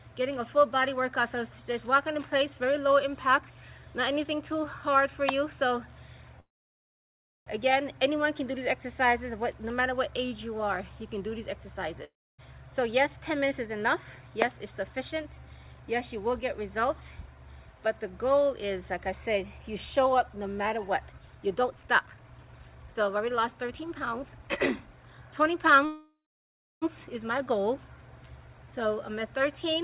getting a full body workout. So just walking in place, very low impact not anything too hard for you so again anyone can do these exercises what no matter what age you are you can do these exercises so yes 10 minutes is enough yes it's sufficient yes you will get results but the goal is like I said you show up no matter what you don't stop so I've already lost 13 pounds 20 pounds is my goal so I'm at 13